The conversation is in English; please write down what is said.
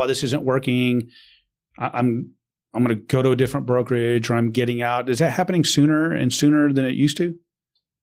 While this isn't working, I, I'm I'm going to go to a different brokerage, or I'm getting out. Is that happening sooner and sooner than it used to?